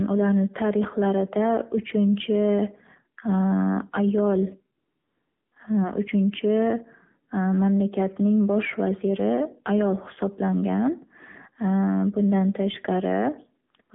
ularni tarixlarida ularni tarixlarida uchinchi ayol uchunchi mamlakatning bosh Vaziri ayol hisoblangan bundan tashqari